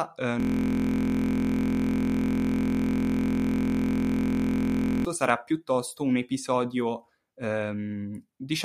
eh, sarà piuttosto un episodio ehm, diciamo